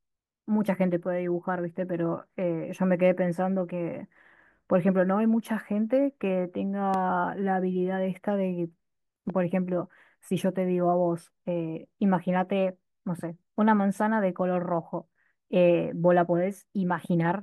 mucha gente puede dibujar, ¿viste? Pero eh, yo me quedé pensando que Por ejemplo, no hay mucha gente que tenga la habilidad esta de, por ejemplo, si yo te digo a vos, eh, imagínate, no sé, una manzana de color rojo, eh, vos la podés imaginar,